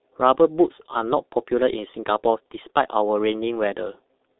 rubber boots are not popular in Singapore despite our rainy weather